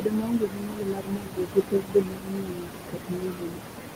Bedo maonge gi nyalo mar nyagruok gi pekgo nyalo miyo ng'ato oketh wuodhene.